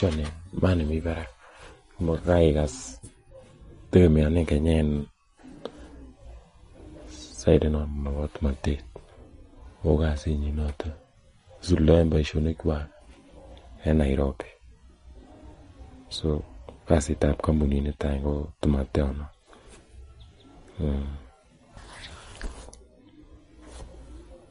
nea, yani mi parak. Ko kaikas tegemeanen Kenya en side inoton po tomatet. Ko kasit nyin notok, isudaen poishonikwak en Nairobi. So, kasit ap kampuninito any ko tomaton no.